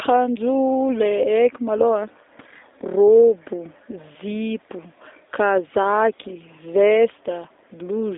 akanjo le haiky malôhô aaa rôboo, zipo, kazaky, vesta,